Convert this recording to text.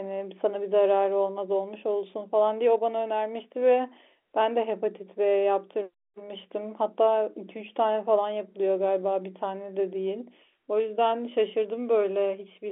Hani sana bir zararı olmaz olmuş olsun falan diye o bana önermişti ve ben de hepatit B yaptırmıştım. Hatta iki üç tane falan yapılıyor galiba bir tane de değil. O yüzden şaşırdım böyle hiçbir